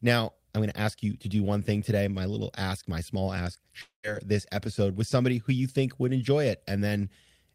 Now, I'm going to ask you to do one thing today. My little ask, my small ask, share this episode with somebody who you think would enjoy it and then